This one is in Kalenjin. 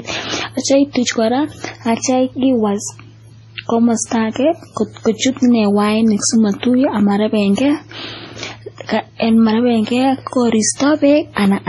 aitya ituch koraa aitya iwas komosto ake kochut ini wainik simotuyo amarebengei koristo, beek ak